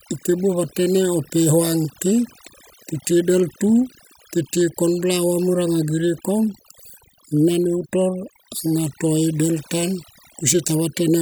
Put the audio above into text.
ike buop va tene ngke keti del tu. Ke tie kon bla on amor anga girie kom. Nane utor anga to e del tan kusieta vatene